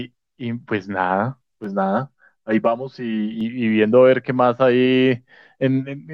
y pues nada, pues nada. Ahí vamos y, y- y viendo a ver qué más hay en, en-